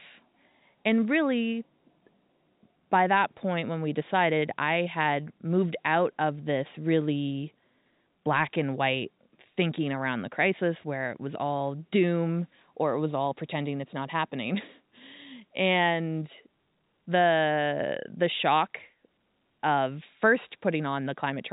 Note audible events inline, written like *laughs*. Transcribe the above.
And really, by that point, when we decided, I had moved out of this really black and white thinking around the crisis where it was all doom or it was all pretending it's not happening. *laughs* and the the shock of first putting on the climate